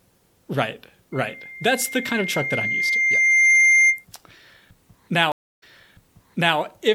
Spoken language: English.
right. Right. That's the kind of truck that I'm used to. Yeah. Now, if